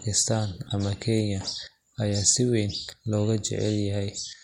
Pakistan ama Kenya ayaa si weyn looga jecel yahay